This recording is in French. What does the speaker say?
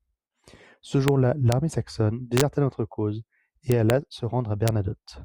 Ce jour-là, l'armée saxonne déserta notre cause, et alla se rendre à Bernadotte.